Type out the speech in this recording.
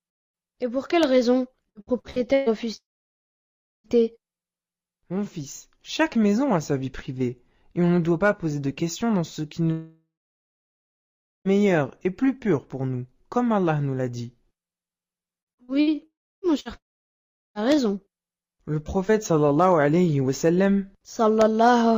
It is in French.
Et pour quelle raison le propriétaire refuse-t-il invités Mon fils, chaque maison a sa vie privée, et on ne doit pas poser de questions dans ce qui ne meilleur et plus pur pour nous, comme Allah nous l'a dit. Oui, mon cher raison. Le prophète sallallahu alayhi wa sallam, sallallahu